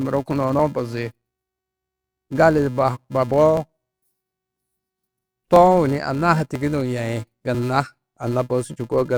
muro kunu eneũ bozi gali di bahoo toũ ni anna ha tigiiduũ yeĩ gunna anna bosu čîko